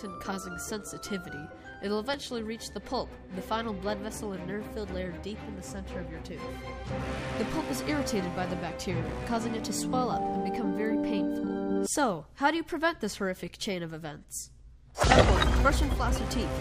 causing sensitivity. It'll eventually reach the pulp, the final blood vessel and nerve-filled layer deep in the center of your tooth. The pulp is irritated by the bacteria, causing it to swell up and become very painful. So, how do you prevent this horrific chain of events? Step 1. Brush and floss your teeth